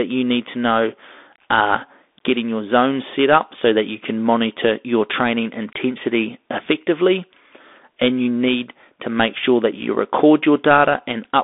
that you need to know are getting your zones set up so that you can monitor your training intensity effectively and you need to make sure that you record your data and